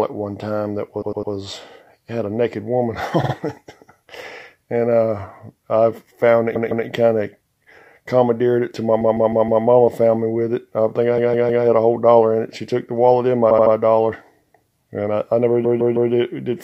one time that was had a naked woman on it, and uh, I found it kind of commandeered it to my mama. Found me with it. I think I had a whole dollar in it. She took the wallet and my dollar. And I, I never did, did